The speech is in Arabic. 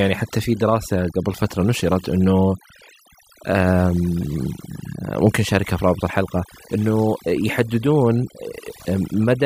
يعني حتى في دراسه قبل فتره نشرت انه ممكن شاركها في رابط الحلقه انه يحددون مدى